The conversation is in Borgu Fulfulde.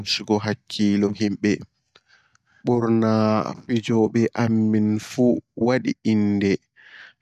dogga dogga yaha dogga lora nden nden wodi